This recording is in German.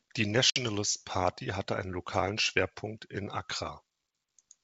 Die Nationalist Party hatte einen lokalen Schwerpunkt in Accra.